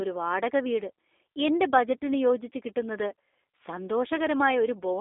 ഒരു വാടക വീട് എന്റെ ബജറ്റിനു യോജിച്ച് കിട്ടുന്നത് സന്തോഷകരമായ ഒരു